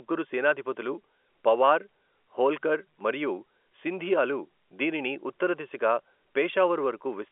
ముగ్గురు సేనాధిపతులు పవార్, హోల్కర్ మరియు సింధియాలు దీనిని ఉత్తర దిశగా పెషావర్ వరకు